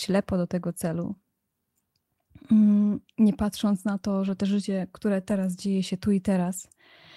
ślepo do tego celu, Mm, nie patrząc na to, że to życie, które teraz dzieje się tu i teraz,